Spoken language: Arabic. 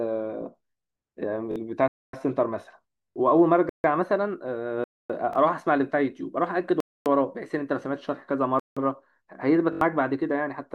آه، يعني بتاع السنتر مثلا واول ما ارجع مثلا آه، اروح اسمع اللي بتاع يوتيوب اروح اكد وراه بحيث ان انت لو سمعت الشرح كذا مره هيثبت معاك بعد كده يعني حتى